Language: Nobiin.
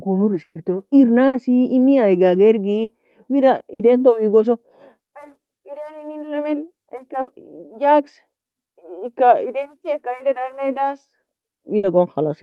gumur iskir tero, ir nasi? Imi ayga aag ergi? Wida edien tou weagoso ay edien ennile mel ay ika jags eka edain echieka edadagny das, wida gon khalasilli.